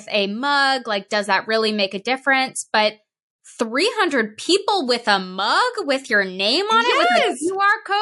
a mug, like, does that really make a difference? But 300 people with a mug with your name on yes. it with a QR code